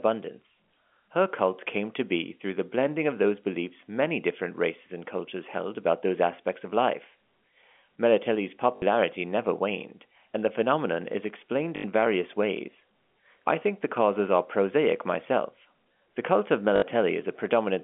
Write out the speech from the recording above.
abundance. Her cult came to be through the blending of those beliefs many different races and cultures held about those aspects of life. Melitele's popularity never waned, and the phenomenon is explained in various ways. I think the causes are prosaic myself. The cult of Melitele is a predominantly